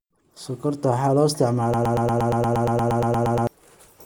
Sonkorta waxaa loo isticmaalaa